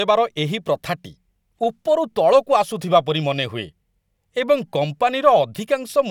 ଦେବାର ଏହି ପ୍ରଥାଟି ଉପରୁ ତଳକୁ ଆସୁଥିବା ପରି ମନେହୁଏ, ଏବଂ କମ୍ପାନୀର ଅଧିକାଂଶ